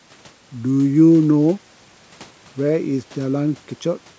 do you know where is Jalan Kechot